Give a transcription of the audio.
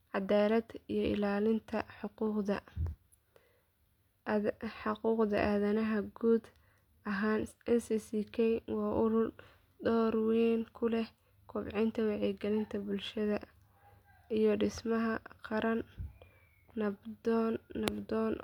cadaalad iyo ilaalinta xuquuqda aadanaha guud ahaan ncck waa urur door weyn ku leh kobcinta wacyiga bulshada iyo dhismaha qaran nabdoon